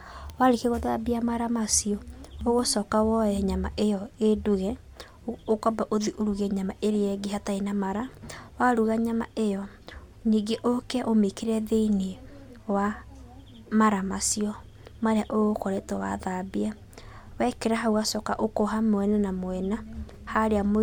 warĩkia gũthambia mara macio ũgũcoka woe nyama ĩyo ĩ nduge, ũkwamba gũthiĩ ũruge ĩrĩa ingĩ hatarĩ na mara, waruga nyama ĩyo ningĩ ũke ũmĩkĩre thĩiniĩ wa mara marĩa ũgũkoretwo wa thambia, wekĩra hau ũgacoka ũkoha mwena na mwena, harĩa